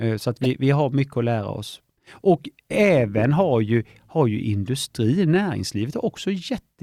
Eh, så att vi, vi har mycket att lära oss. Och även har ju, har ju industri, näringslivet också